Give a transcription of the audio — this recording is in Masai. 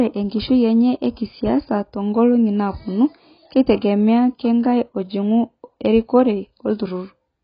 enkishui enye ekisiasa tonkolongi naponu keitegemea kengae ojung erikore olturur.